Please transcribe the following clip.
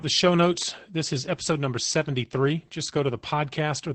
the show notes. This is episode number 73. Just go to the podcast or the